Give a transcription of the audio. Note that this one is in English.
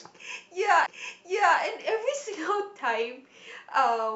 ya and every single time uh